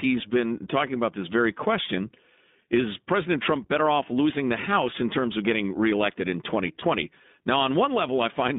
he's been talking about this very question is President Trump better off losing the House in terms of getting reelected in 2020? Now, on one level, I find